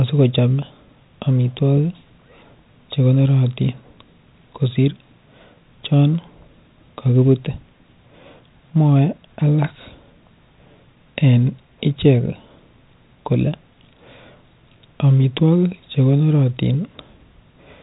asi kochome amitwogik Che konorotin kosir chon kakibute mwoe en ichek kole amitwogik Che konorotin